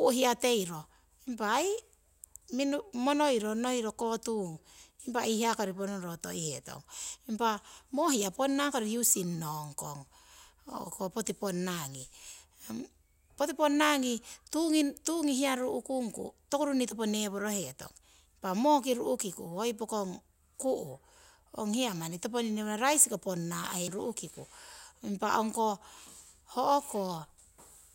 ku'hiyateiro impa aii minu monoiro nohiro kotung tii iihaa kori ponoro toihetong. Impa moo hiya ponnakori using ngongkong o'ko poti ponangi. Poti ponna ngi tuungi hiya ru'kungku toku runni topo neworohetong. Impah mooki ru'kiku hoi pokong ku' ong hiya manni toponing neworohetong, raisiko ponnahetong ru'kiku, impah ongko o'ko